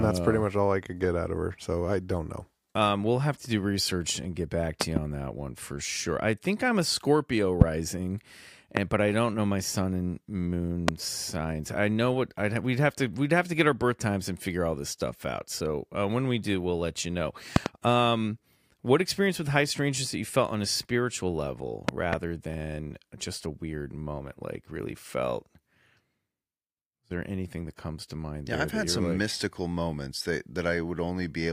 that's pretty uh. much all I could get out of her. So I don't know. Um, we'll have to do research and get back to you on that one for sure. I think I'm a Scorpio rising, and but I don't know my sun and moon signs. I know what I'd ha- we'd have to we'd have to get our birth times and figure all this stuff out. So uh, when we do, we'll let you know. Um, what experience with high strangeness that you felt on a spiritual level rather than just a weird moment, like really felt there anything that comes to mind? Yeah, I've had some like... mystical moments that that I would only be